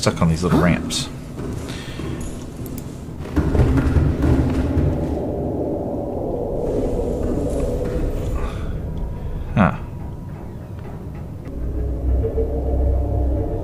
stuck on these little ramps.